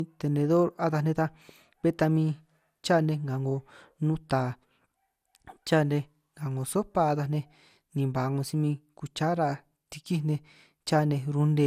tenedor ataj nej, ta bé ta min cha nej nga 'ngo nuta, cha nej nga 'ngo sopa ataj nej, ni ba 'ngo si min kuchara tikíj nej cha nej rune